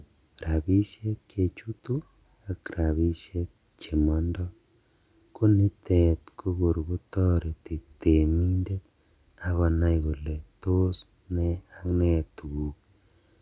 ropishek chechutu ak ropisiek chemongtoi konitet ko kor kotoreti temindet akonai kole tos ne ak ne tukuk